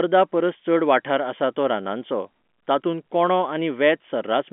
अर्दापरस चड वाठार आसा तो रानांचो, तातूंत कोंडो आनी वेत सर्रास